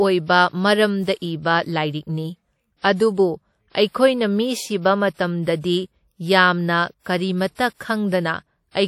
ꯃꯔꯨꯑꯣꯏꯕ ꯃꯔꯝꯗ ꯏꯕ ꯂꯥꯏꯔꯤꯛꯅꯤ, ꯑꯗꯨꯕꯨ ꯑꯩꯈꯣꯏꯅ ꯃꯤ ꯁꯤꯕ ꯃꯇꯝꯗꯗꯤ ꯌꯥꯝꯅ ꯀꯔꯤꯃꯇ ꯈꯪꯗꯅ